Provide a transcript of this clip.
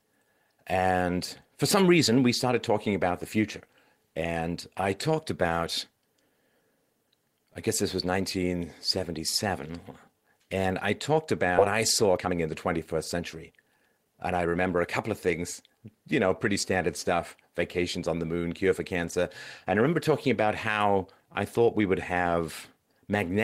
And for some reason, we started talking about the future. And I talked about, I guess this was 1977, and I talked about what I saw coming in the 21st century. And I remember a couple of things you know, pretty standard stuff vacations on the moon, cure for cancer. And I remember talking about how I thought we would have magnetic